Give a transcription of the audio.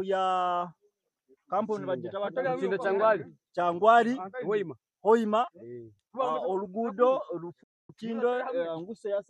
ya oh. hmm. kampu ni bajeta batali kindo changwali changwali weima hoima eh. ah, oluguudo olufu olutindo enguso eh,